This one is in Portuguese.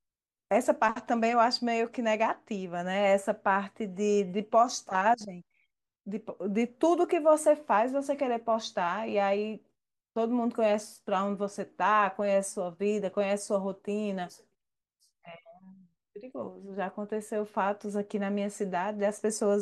essa parte também eu acho meio que negativa, né? Essa parte de, de postagem, de, po- de tudo que você faz, você querer postar, e aí todo mundo conhece para onde você tá, conhece sua vida, conhece sua rotina. Isso é Perigoso. Já aconteceu fatos aqui na minha cidade das pessoas